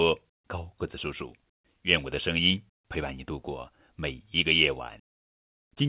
播高个子叔叔。愿我的声音陪伴你度过每一个夜晚。今